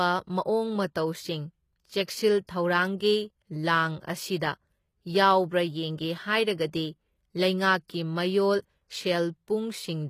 ꯃꯑꯣꯡ ꯃꯇꯧꯁꯤꯡ ꯆꯦꯛꯁꯤꯜ ꯊꯧꯔꯥꯡꯒꯤ ꯂꯥꯡ ꯑꯁꯤꯗ ꯌꯥꯎꯕ꯭ꯔꯥ ꯌꯦꯡꯒꯦ ꯍꯥꯏꯔꯒꯗꯤ ꯂꯩꯉꯩꯛꯀꯤ ꯃꯌꯣꯜ ꯁꯦꯜꯄꯨꯡꯁꯤꯡꯗ